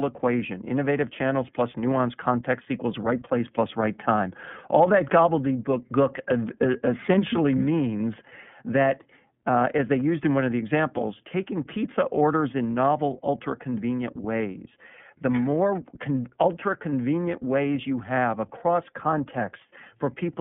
equation innovative channels plus nuanced context equals right place plus right time. All that gobbledygook essentially means that. Uh, as they used in one of the examples, taking pizza orders in novel, ultra convenient ways the more con- ultra convenient ways you have across context for people